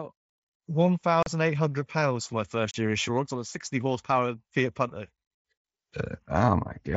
one thousand eight hundred pounds for my first year insurance on a sixty horsepower Fiat Punto. Uh, oh my